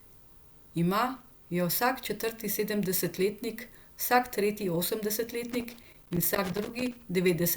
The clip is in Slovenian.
Ima jo vsak četrti sedemdesetletnik, vsak tretji osemdesetletnik in vsak drugi